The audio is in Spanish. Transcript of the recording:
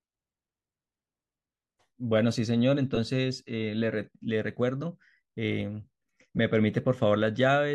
Bueno, sí, señor. Entonces, eh, le, re- le recuerdo, eh, me permite por favor las llaves,